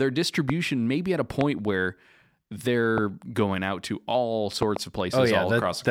their distribution may be at a point where they're going out to all sorts of places oh, yeah, all that, across the that